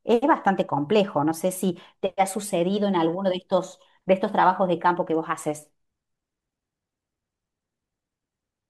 Es bastante complejo. No sé si te ha sucedido en alguno de estos, de estos trabajos de campo que vos haces.